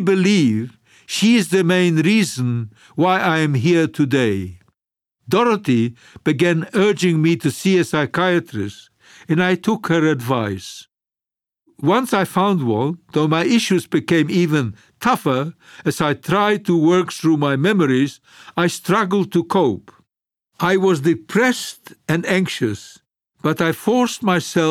believe she is the main reason why I am here today. Dorothy began urging me to see a psychiatrist, and I took her advice. Once I found one, though my issues became even tougher as I tried to work through my memories, I struggled to cope. I was depressed and anxious, but I forced myself